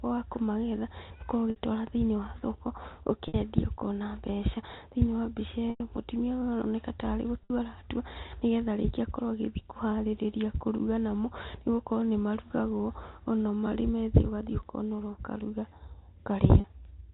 wa kũmagetha agakorwo agĩtwara thĩiniĩ wa thoko ũkendia ũkona mbeca. Thĩiniĩ wa mbica ĩno mũtumia ũyũ aroneka tarĩ gũtua aratua, nĩgetha rĩngi akorwo agĩthiĩ kũharĩrĩria kũruga namo, nĩ gũkorwo nĩ marugagwo ona mari methĩ, ũgathiĩ ũkaũnũra ũkaruga ũkarĩa.